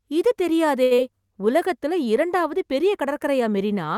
இது தெரியாதே ! உலகத்துல இரண்டாவது பெரிய கடற்கரையா, மெரினா ?